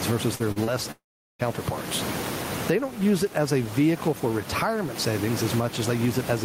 versus their less counterparts. They don't use it as a vehicle for retirement savings as much as they use it as